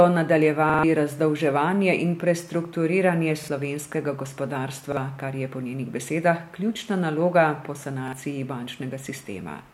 nadaljevali razdolževanje in prestrukturiranje slovenskega gospodarstva, kar je po njenih besedah ključna naloga po sanaciji bančnega sistema.